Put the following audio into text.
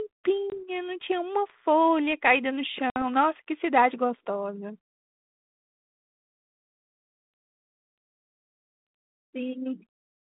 limpinha, não tinha uma folha caída no chão. Nossa, que cidade gostosa. Sim,